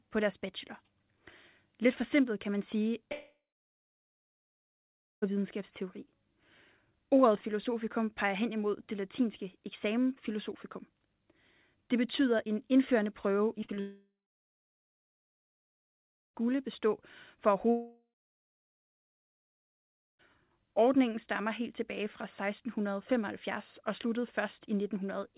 på deres bachelor. Lidt forsimplet kan man sige, videnskabsteori. Ordet filosofikum peger hen imod det latinske eksamen filosofikum. Det betyder en indførende prøve i filosofiske skulle bestå for overhovedet Ordningen stammer helt tilbage fra 1675 og sluttede først i